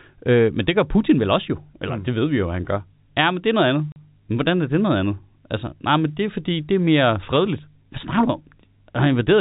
Øh, men det gør Putin vel også jo. Eller mm. det ved vi jo, hvad han gør. Ja, men det er noget andet. Men hvordan er det noget andet? Altså, nej, men det er fordi, det er mere fredeligt. Hvad snakker du om? og har invaderet